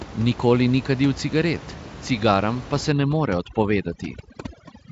Nikoli ni kadil cigaret, cigaram pa se ne more odpovedati.